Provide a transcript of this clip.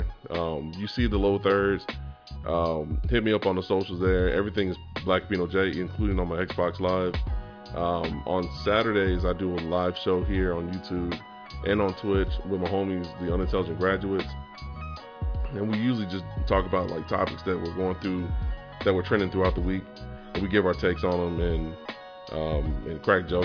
Um, you see the low thirds. Um, hit me up on the socials there. Everything is Black Pinoy J, including on my Xbox Live. Um, on Saturdays, I do a live show here on YouTube and on Twitch with my homies, the Unintelligent Graduates. And we usually just talk about like topics that we're going through, that we're trending throughout the week. And we give our takes on them and um, and crack jokes